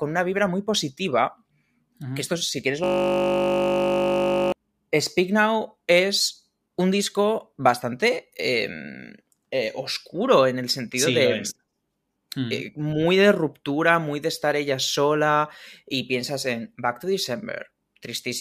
con una vibra muy positiva, que esto si quieres lo Speak Now es un disco bastante em, eh, oscuro en el sentido de... Mm. Eh, muy de ruptura, muy de estar ella sola. Y piensas en Back to December, tristísima,